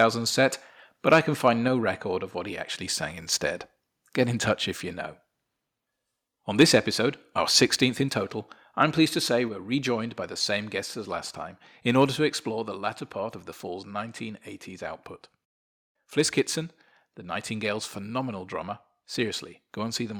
set, but I can find no record of what he actually sang instead. Get in touch if you know. On this episode, our 16th in total, I'm pleased to say we're rejoined by the same guests as last time in order to explore the latter part of the Fall's 1980s output. Fliss Kitson, the Nightingale's phenomenal drummer, seriously, go and see them